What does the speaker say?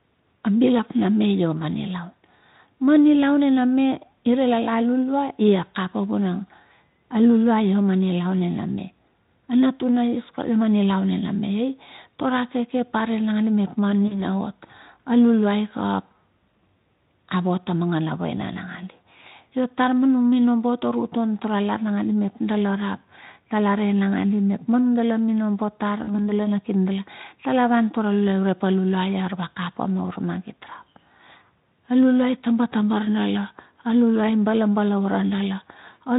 a bilak na me ia ma niluan. Ma niliuan nena me, ire lela a luluai, i ia kapa vunang, a luluai ia ma nilaun nina me. A natuna iesu karisto ia ma nilaun nina me. Ai taur akeke ap arei nangandi mep maninaot, a luluai na ka, a vot a mangana vaina nagadi. Ot tar ma nung minobo taur tua tar a lar nagadi map da rap, dala re nangadi mep ma nudala minobo tar nudala na kina dala dala wan taur a luliuai, urep aluluai i arvakapa ma armagit rap. A luluai tabtabar dala, aluluai i balabalure dala, a